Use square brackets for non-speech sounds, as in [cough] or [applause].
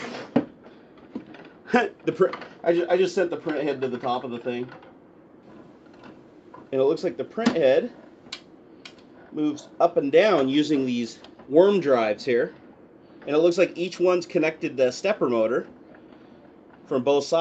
[laughs] the print, I just, I just sent the print head to the top of the thing. And it looks like the print head moves up and down using these worm drives here and it looks like each one's connected to a stepper motor from both